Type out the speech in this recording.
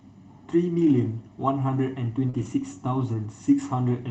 three million One Hundred and twenty six thousand six hundred